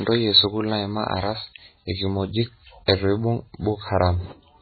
Ntoyie esukul naima aras ekimojik etueibung Book Haram.